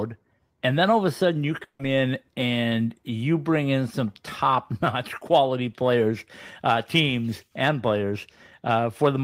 And then all of a sudden, you come in and you bring in some top notch quality players, uh, teams, and players uh, for the